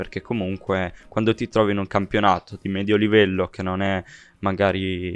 perché comunque quando ti trovi in un campionato di medio livello che non è magari